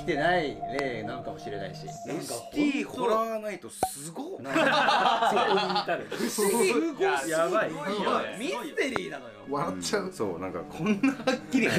きてない例なんかもしれないし ST ホラーナイトすごっ そこに至る不思いやばいミステリーなのよ笑っちゃうそうなんかこんなはっきり